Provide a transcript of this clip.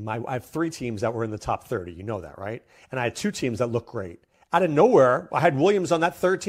I, I have three teams that were in the top 30. You know that, right? And I had two teams that looked great. Out of nowhere, I had Williams on that third